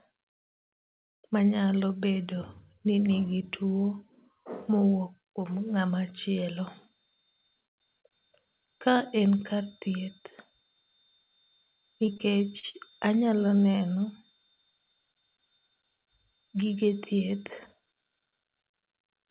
manyalo bedo ni nigi tuo mowuok kuom ng'amachielo. Ka en kar thieth nikech anyalo neno gige thieth